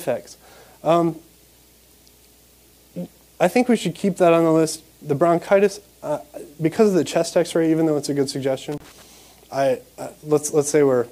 effects. Um, I think we should keep that on the list. The bronchitis, uh, because of the chest X-ray, even though it's a good suggestion, I uh, let's let's say we're